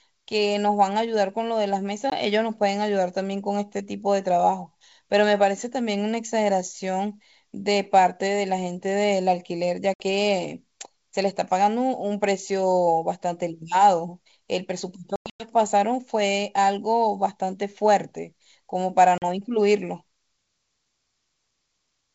que nos van a ayudar con lo de las mesas, ellos nos pueden ayudar también con este tipo de trabajo. Pero me parece también una exageración de parte de la gente del alquiler, ya que se le está pagando un un precio bastante elevado. El presupuesto que ellos pasaron fue algo bastante fuerte, como para no incluirlo.